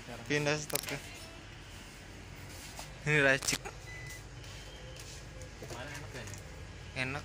pindah stoknya ini racik enak